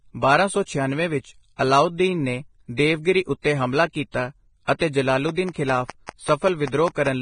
ਬਾਰਾਂ ਸੌ ਛਿਅਨਵੇਂ ਵਿੱਚ ਅਲਾਊਦੀਨ ਨੇ ਦੇਵਗਿਰੀ ਉੱਤੇ ਹਮਲਾ ਕੀਤਾ ਅਤੇ ਜਲਾਲੂਦੀਨ ਖ਼ਿਲਾਫ਼ ਸਫ਼ਲ ਵਿਦਰੋਹ ਕਰਨ